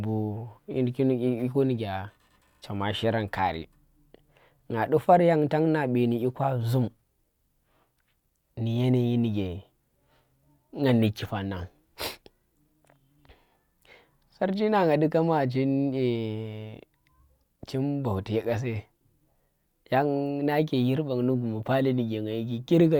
mbu a ƙyiku ndike chama shirang kari nga du far yang tagna beeni ƙyikuan zum ndi yena yi ndike nga ndinki fannang sarchi nang nga dukya ma chin baute kase, yang nang ke yir bang ndu guma pali ndike nga yiki yir